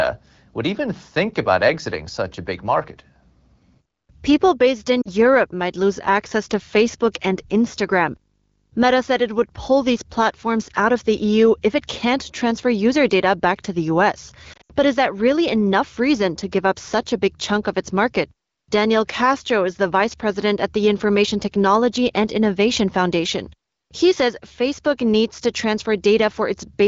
would even think about exiting such a big market. People based in Europe might lose access to Facebook and Instagram. Meta said it would pull these platforms out of the EU if it can't transfer user data back to the US. But is that really enough reason to give up such a big chunk of its market? Daniel Castro is the vice president at the Information Technology and Innovation Foundation. He says Facebook needs to transfer data for its